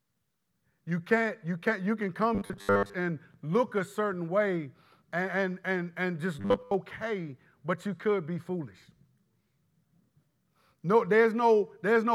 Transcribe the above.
You can't, you can't, you can come to church and look a certain way and, and, and, and just look okay, but you could be foolish. No, there's no, there's no